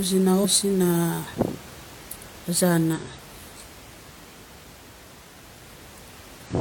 zina resin azaan